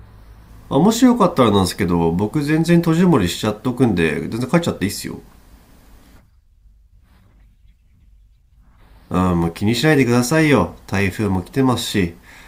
あ、もしよかったらなんですけど、僕全然閉じこもりしちゃっとくんで、全然帰っちゃっていいっすよ。あー、もう気にしないでくださいよ。台風も来てますし、